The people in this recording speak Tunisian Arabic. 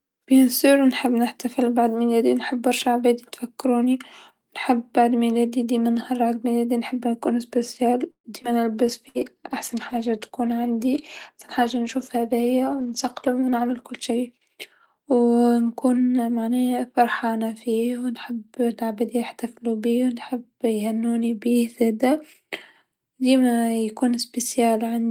أكيد نحب نحتفل بعيد ميلادي، نحب برشا العباد يتفكروني، نحب بعيد ميلادي نحب ديما نهارعيد ميلادي نكون مميزه، ديما نلبس في أحسن حاجه تكون عندي أحسن حاجه نشوفها باهيا و نسقلم و نعمل كل شيء، و نكون معناه فرحانه فيه و نحب العباد يحتفلو بيا و نحب يهنوني بيه زادا و ديما يكون عندي مميز